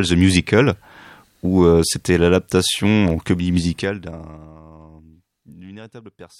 the Musical, où c'était l'adaptation en comédie musicale d'une véritable